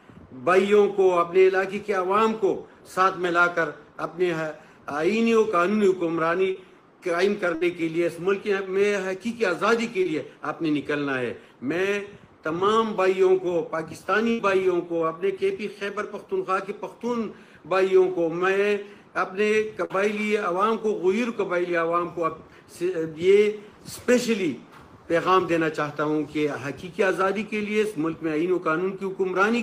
بائیوں کو اپنے علاقے کے عوام کو ساتھ میں لا کر اپنے آئینی و قانونی حکمرانی قائم کرنے کے لیے اس ملک میں حقیقی آزادی کے لیے آپ نے نکلنا ہے میں تمام بائیوں کو پاکستانی بائیوں کو اپنے کے پی خیبر پختونخوا کے پختون بائیوں کو میں اپنے قبائلی عوام کو غیر قبائلی عوام کو یہ اسپیشلی پیغام دینا چاہتا ہوں کہ حقیقی آزادی کے لیے اس ملک میں آئین و قانون کی حکمرانی